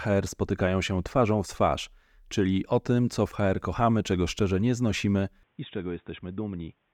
HR spotykają się twarzą w twarz, czyli o tym, co w HR kochamy, czego szczerze nie znosimy i z czego jesteśmy dumni.